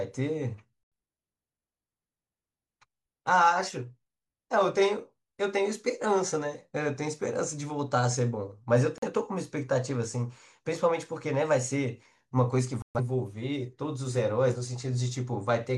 ter. Ah, acho. Não, eu tenho, eu tenho esperança, né? Eu tenho esperança de voltar a ser bom. Mas eu tenho, eu tô com uma expectativa, assim, principalmente porque, né, vai ser uma coisa que vai envolver todos os heróis, no sentido de, tipo, vai ter